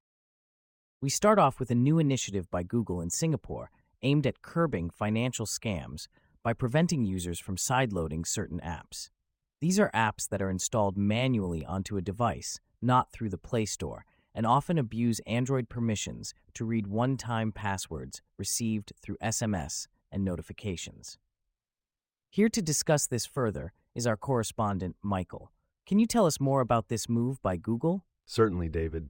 We start off with a new initiative by Google in Singapore aimed at curbing financial scams by preventing users from sideloading certain apps. These are apps that are installed manually onto a device, not through the Play Store, and often abuse Android permissions to read one time passwords received through SMS and notifications. Here to discuss this further is our correspondent, Michael. Can you tell us more about this move by Google? Certainly, David.